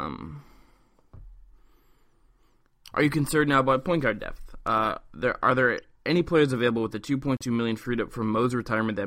Um, are you concerned now about point guard depth? Uh, there are there any players available with the 2.2 million freed up from Mo's retirement that